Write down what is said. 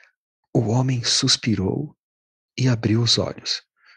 O homem suspirou e abriu os olhos.